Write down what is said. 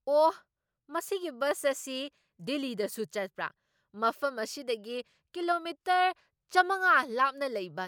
ꯑꯣꯍ! ꯃꯁꯤꯒꯤ ꯕꯁ ꯑꯁꯤ ꯗꯤꯜꯂꯤꯗꯁꯨ ꯆꯠꯄ꯭ꯔꯥ? ꯃꯐꯝ ꯑꯁꯤꯗꯒꯤ ꯀꯤꯂꯣꯃꯤꯇꯔ ꯆꯥꯝꯃꯉꯥ ꯂꯥꯞꯅ ꯂꯩꯕ